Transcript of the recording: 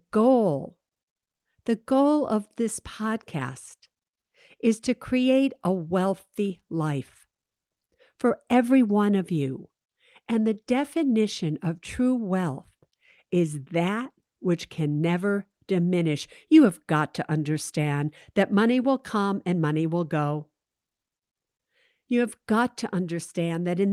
goal, the goal of this podcast is to create a wealthy life for every one of you. And the definition of true wealth is that which can never diminish. You have got to understand that money will come and money will go. You have got to understand that in